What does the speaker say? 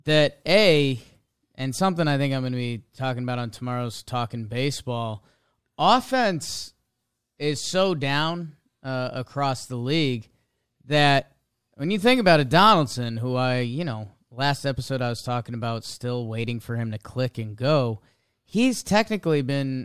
that a and something I think I'm going to be talking about on tomorrow's Talking Baseball. Offense is so down uh, across the league that when you think about it, Donaldson, who I, you know, last episode I was talking about, still waiting for him to click and go, he's technically been